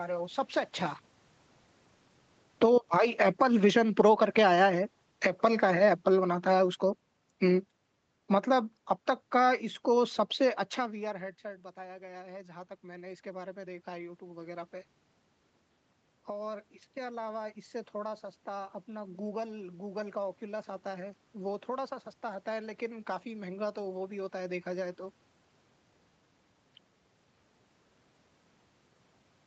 चाह रहे हो सबसे अच्छा तो भाई एप्पल विजन प्रो करके आया है एप्पल का है एप्पल बनाता है उसको हम्म, मतलब अब तक का इसको सबसे अच्छा वीआर हेडसेट बताया गया है जहां तक मैंने इसके बारे में देखा है यूट्यूब वगैरह पे और इसके अलावा इससे थोड़ा सस्ता अपना गूगल गूगल का ओक्यूलस आता है वो थोड़ा सा सस्ता आता है लेकिन काफी महंगा तो वो भी होता है देखा जाए तो।